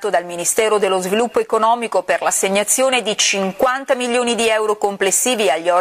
dal Ministero dello Sviluppo Economico per l'assegnazione di 50 milioni di euro complessivi agli